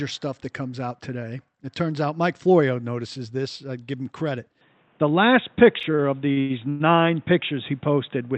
stuff that comes out today, it turns out Mike Florio notices this. I give him credit. The last picture of these nine pictures he posted with the Instagram